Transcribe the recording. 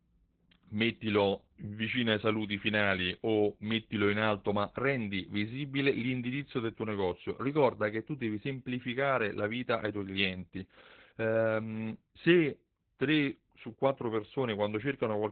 mettilo vicina ai saluti finali o mettilo in alto, ma rendi visibile l'indirizzo del tuo negozio. Ricorda che tu devi semplificare la vita ai tuoi clienti. Ehm, se tre su quattro persone quando cercano